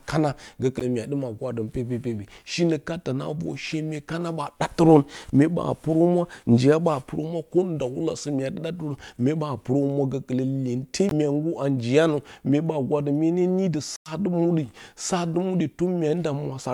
kana gokɨlə mya dɨ ma gwadom pepe shino kat tona a vor she mya kana ɓa ɗa tɨrə humwa kondawulasə mua dɨ ɗa mye ba a purohuma gokɨə iyenke mya gur a njiya nə mye ba a guradom mye ne nidə sadɨ muɗɨ, sadɨ muɗɨ tun mua nda murasarenə